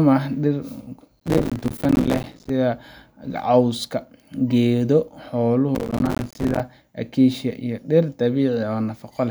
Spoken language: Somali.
ama dhir dufan leh sida cawska geedo xooluhu cunaan sida acacia, iyo dhir dabiici ah oo nafaqo